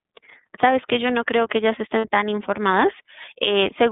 Sabes que yo no creo que ellas estén tan informadas. Eh,